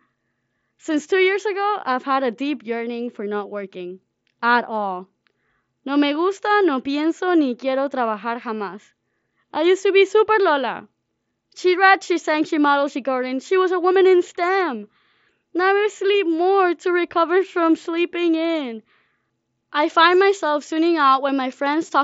Since two years ago, I've had a deep yearning for not working. At all. No me gusta, no pienso, ni quiero trabajar jamás. I used to be super Lola. She read, she sang, she modeled, she gardened. She was a woman in STEM. Now I sleep more to recover from sleeping in. I find myself tuning out when my friends talk